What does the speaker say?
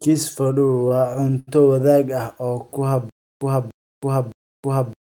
Cheese fondue waa cunto wadaag ah oo ku habboon